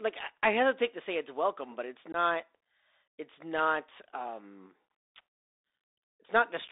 like I hesitate to say it's welcome, but it's not it's not um it's not